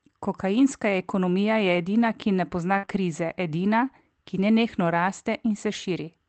Kokainska ekonomija je edina, ki ne pozna krize, edina, ki nenehno raste in se širi.